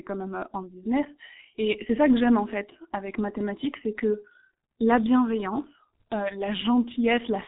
quand même euh, en business. Et c'est ça que j'aime en fait avec mathématiques, c'est que la bienveillance, la gentillesse, la